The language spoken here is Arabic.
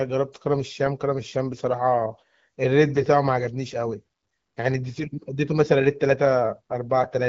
جربت كرم الشام كرم الشام بصراحه الريت بتاعه ما عجبنيش قوي يعني اديته اديته مثلا ريت 3 4 3